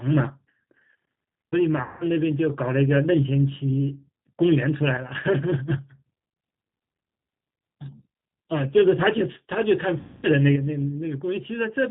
嘛，所以马那边就搞了一个任贤齐公园出来了。啊，就是他去他去看的那个那那个公园，其实在这